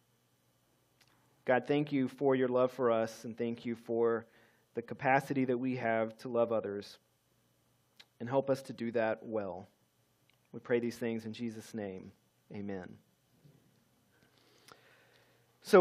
God, thank you for your love for us, and thank you for the capacity that we have to love others, and help us to do that well. We pray these things in Jesus' name. Amen. So,